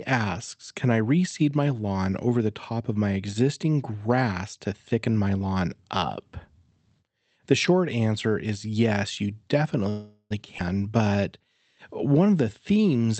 asks Can I reseed my lawn over the top of my existing grass to thicken my lawn up? The short answer is yes, you definitely can. But one of the themes